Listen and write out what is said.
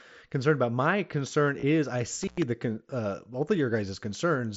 concerned about. My concern is I see the con- uh, both of your guys' concerns,